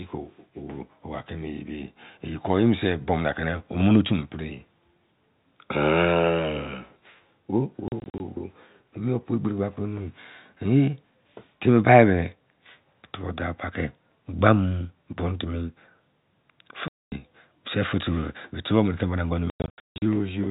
ah oh! Oh! Oh! Mẹ opu egberi ne koro miyẹ ẹ timi bimẹ o ba pai kẹ gba mu bonu timi fẹmẹ mẹ tubome tamara kpo numu dọu, ziọụ